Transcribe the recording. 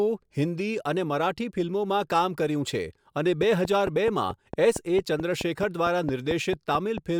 હિન્દી અને મરાઠી ફિલ્મોમાં કામ કર્યું છે અને બે હજાર બેમાં એસએ ચંદ્રશેખર દ્વારા નિર્દેશિત તામિલ